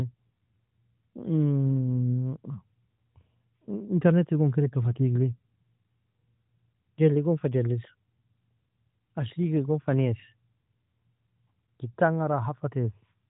internel gon kedeka fa tigrin, jelli gon fa jellirin, ashrikir gon fa nair, jitta anga raha fa tair.